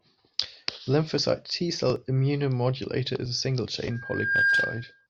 Lymphocyte T-Cell Immunomodulator is a single chain polypeptide.